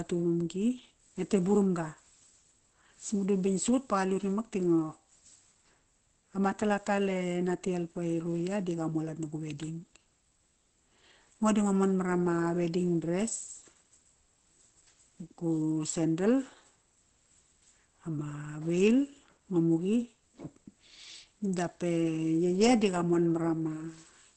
latu vamgi et e Buramga, si madu bing sut ba qalut imak di ngo, ama talatal e Nathiel Pairuia di qa mualat nagu wedding Ngo di ngo mon marama wedding dress, gu sandle, ama veil ngo muqi, dap e eye di qamon marama